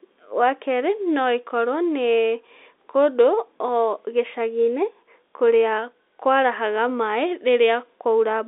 . Wakerĩ, no ĩkorwo nĩ kũndũ gĩcagi-inĩ kũrĩa kwarahaga maĩ rĩrĩa kwaura